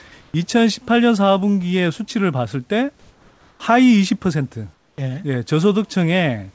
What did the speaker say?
예. 2018년 4분기의 수치를 봤을 때 하위 20% 예. 예, 저소득층의